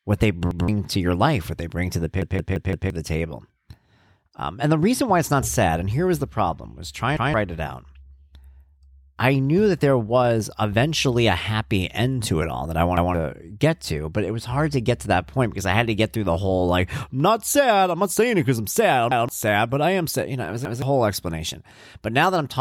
what they bring to your life, what they bring to the picture, what they bring to the table. Um, and the reason why it's not sad, and here was the problem, was trying to write it out. I knew that there was eventually a happy end to it all that I wanted to get to, but it was hard to get to that point because I had to get through the whole like, I'm not sad. I'm not saying it because I'm sad. I'm not sad, but I am sad. You know, it was like a whole explanation. But now that I'm